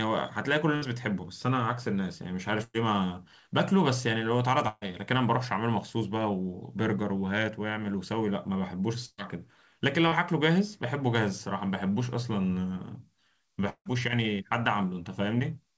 هو هتلاقي كل الناس بتحبه بس أنا عكس الناس يعني مش عارف ليه ما باكله بس يعني اللي هو اتعرض عليا لكن أنا ما بروحش أعمله مخصوص بقى وبرجر وهات واعمل وسوي لا ما بحبوش الصراحة كده لكن لو هاكله جاهز بحبه جاهز الصراحة ما بحبوش أصلا ما بحبوش يعني حد عامله أنت فاهمني؟